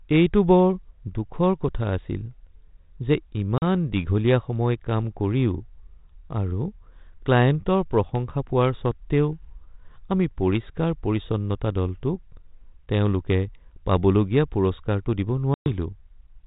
এইটো বৰ দুখৰ কথা আছিল যে ইমান দীঘলীয়া সময় কাম কৰিও আৰু ক্লায়েণ্টৰ প্ৰশংসা পোৱাৰ স্বত্ত্বেও আমি পৰিষ্কাৰ-পৰিচ্ছন্নতা দলটোক তেওঁলোকে পাবলগীয়া পুৰস্কাৰটো দিব নোৱাৰিলোঁ।